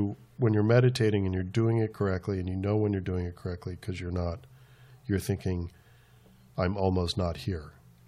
when you're meditating and you're doing it correctly and you know when you're doing it correctly because you're not you're thinking I'm almost not here.